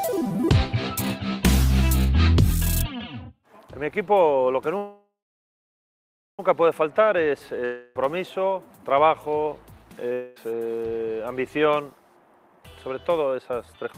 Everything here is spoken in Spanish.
En mi equipo lo que nunca puede faltar es compromiso, trabajo, es eh, ambición. Sobre todo esas tres